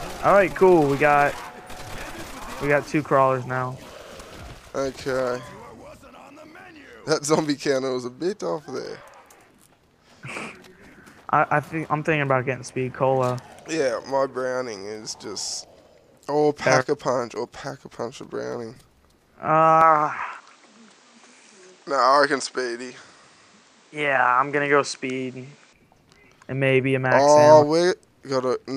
All right, cool. We got we got two crawlers now. Okay. That zombie counter was a bit off there. I, I think I'm thinking about getting speed cola. Yeah, my Browning is just or pack a punch or pack a punch for Browning. Ah. Uh, no, I can Speedy. Yeah, I'm gonna go speed. And maybe a max. Oh, ammo. we gotta.